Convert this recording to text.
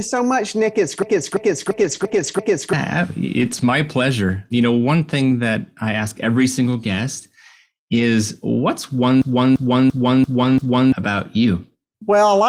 so much, Nick. It's great Yeah, it's my pleasure. You know, one thing that I ask every single guest is what's one about you? Well, I like